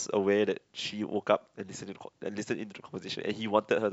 aware that she woke up and listen to and listen into the conversation and he wanted her to